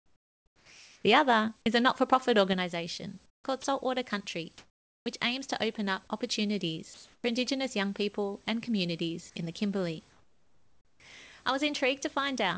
The other is a not for profit organisation called Saltwater Country, which aims to open up opportunities for Indigenous young people and communities in the Kimberley. I was intrigued to find out how